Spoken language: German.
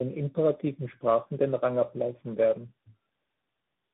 den imperativen Sprachen den Rang ablaufen werden.